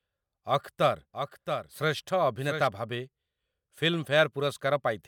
ଅଖ୍‌ତର୍ ଶ୍ରେଷ୍ଠ ଅଭିନେତା ଭାବେ ଫିଲ୍ମଫେୟାର୍ ପୁରସ୍କାର ପାଇଥିଲେ